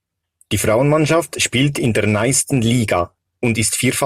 Die Frauenmannschaft spielt in der Naisten Liiga und ist vierfacher